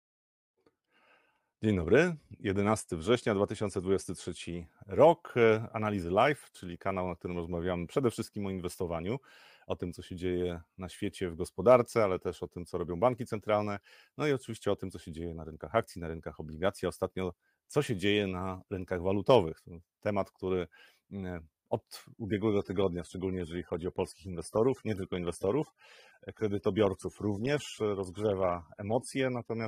Dzień dobry, 11 września 2023 rok, e, Analizy Live, czyli kanał, na którym rozmawiamy przede wszystkim o inwestowaniu, o tym, co się dzieje na świecie, w gospodarce, ale też o tym, co robią banki centralne, no i oczywiście o tym, co się dzieje na rynkach akcji, na rynkach obligacji, ostatnio co się dzieje na rynkach walutowych. Temat, który mm, od ubiegłego tygodnia, szczególnie jeżeli chodzi o polskich inwestorów, nie tylko inwestorów, e, kredytobiorców również e, rozgrzewa emocje, natomiast